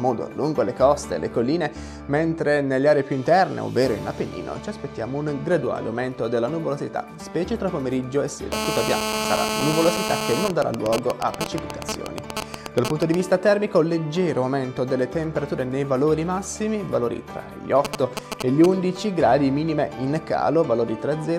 modo lungo le coste e le colline, mentre nelle aree più interne, ovvero in Appennino, ci aspettiamo un graduale aumento della nuvolosità, specie tra pomeriggio e sera. Tuttavia sarà nuvolosità che non darà luogo a precipitazioni. Dal punto di vista termico notato leggero aumento delle temperature nei valori massimi, valori tra gli 8 e gli 11 gradi, minime in calo, valori tra 0